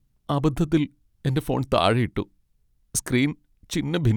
അബദ്ധത്തിൽ എന്റെ ഫോൺ താഴെ ഇട്ടു , സ്ക്രീൻ ഛിന്നഭിന്നമായി.